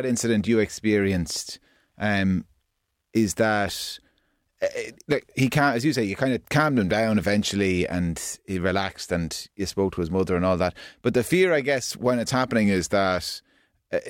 incident you experienced, um, is that uh, uh, like he can't, as you say, you kind of calmed him down eventually, and he relaxed, and you spoke to his mother and all that. But the fear, I guess, when it's happening, is that. Uh,